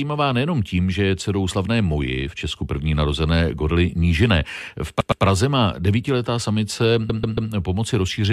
zajímavá nejenom tím, že je dcerou slavné moji, v Česku první narozené gorily Nížiné. V Praze má devítiletá samice pomoci rozšířit